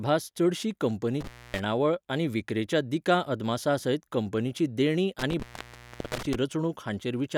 चडशी कंपनीचे येणावळ आनी विक्रेच्या दिकां अदमासां सयत कंपनीची देणीं रचणूक हांचेर विचार